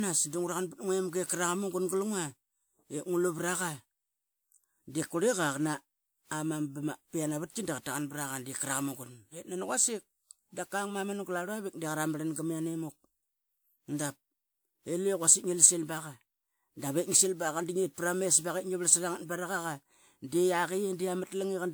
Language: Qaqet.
banas bungu raqan bat nguemga I qraqa mugun gal ngua I nglu ipra qa. Dip qurli qa qa na mam piana vatki da qa taqan pra qa di qra qa mugun itnani quasik da qang mamanu gla rluaviq di nqai qa di nani qa ra ma marlan ga dap ilua quasik ngialsil ba qa. Da vep ngi sil ba qa dinget pra mes ba qa itngia varlsara ngat di iaq ye dia ma mat lingi qa